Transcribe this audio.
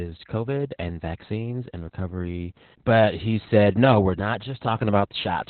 is COVID and vaccines and recovery. But he said, no, we're not just talking about shots